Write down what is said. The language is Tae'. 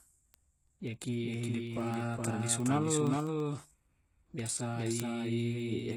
Iyaki beppa tradisional biasae